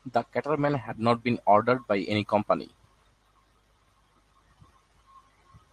The catamaran had not been ordered by any company.